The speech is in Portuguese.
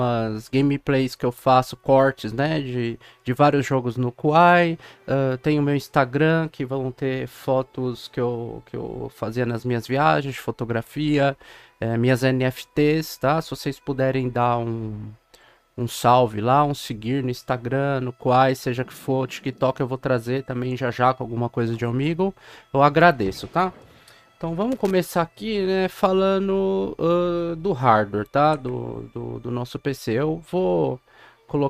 algumas gameplays que eu faço, cortes, né? De, de vários jogos no Kuai. tem o meu Instagram, que vão ter fotos que eu, que eu fazia nas minhas viagens, fotografia é, minhas NFTs, tá? Se vocês puderem dar um, um salve lá, um seguir no Instagram, no quais, seja que for, TikTok eu vou trazer também já já com alguma coisa de amigo. Eu agradeço, tá? Então vamos começar aqui, né, falando uh, do hardware, tá? Do, do, do, nosso PC. Eu vou colocar